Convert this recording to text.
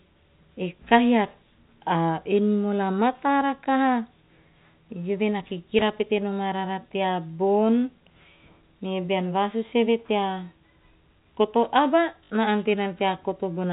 ena he kikira niroho a kahi, e kahi a "animal" a mata rakaha. Eove na kikira pete nom nom araara tea bon, me bean vasusu eve tea toto aba, na ante nana tea koto bona